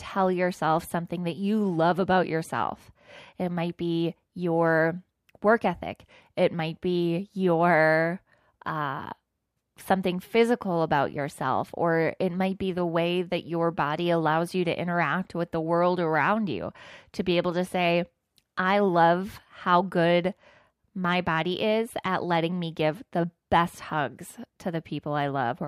tell yourself something that you love about yourself. It might be your work ethic, it might be your uh, something physical about yourself, or it might be the way that your body allows you to interact with the world around you to be able to say, I love how good my body is at letting me give the best hugs to the people I love, or